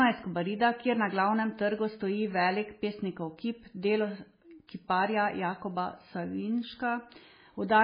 je iz Kobarida, kjer na glavnem trgu stoji velik pesnikov kip, delo kiparja Jakoba Savinška,